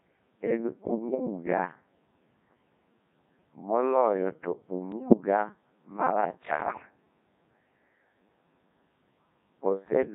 en omuga moloyo to omuga marachar osedok